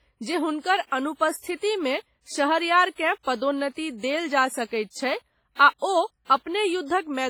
जे हुनकर अनुपस्थितिमे शहरयारकेँ पदोन्नति देल जा सकैत छै आ ओ अपने युद्धक